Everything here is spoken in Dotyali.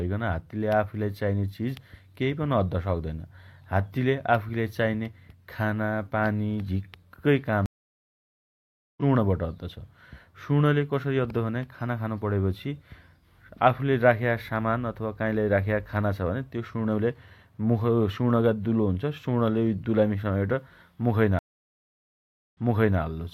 नभइकन हात्तिले आफूलाई चाहिने चिज केही पन अद्द सक्तैन । हात्तिले आफूगिलाई चाहिने खाना, पानी, झिक्कै काम सुँणबट अद्दो छ । सुणले कसरी अद्दो छ भने खाना खानो पणेपछि आफूले राख्या समान अथवा काँइलाई राख्या खाना छ भने त्यो सुँणले मुखको सुँणका दूलो हुन्छ । सुँणले उही दूलामी समाइबट मुखइनो हाल्लो